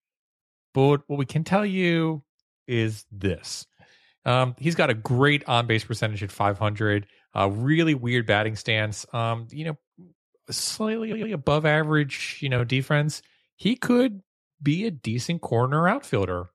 But what we can tell you is this. Um, he's got a great on base percentage at 500, A really weird batting stance, um, you know, slightly above average, you know, defense. He could be a decent corner outfielder